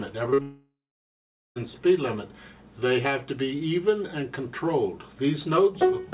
Everybody speed limit. They have to be even and controlled. These notes, and